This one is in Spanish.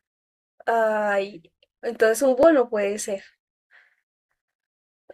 Ay, entonces un búho no puede ser.